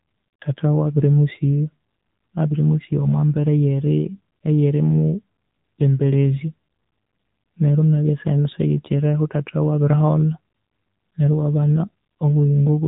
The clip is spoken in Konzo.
thatha wuwe abirimusigha abirimusigha omwa mbera eyeri eyeri mubembelhezya neryu enabya esaha enu esighikiriho thatha wiwe abiriholha neryu ewabana obuyingo